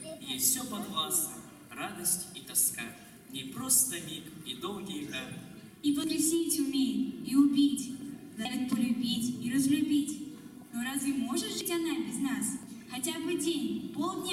Ей все подвластно, радость и тоска. Не просто миг и долгие века. И воскресить умеет, и убить, заставит полюбить и разлюбить. Но разве может жить она без день, полдня,